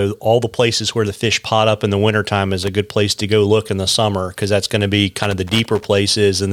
all the places where the fish pot up in the wintertime is a good place to go look in the summer because that's going to be kind of the deeper places, and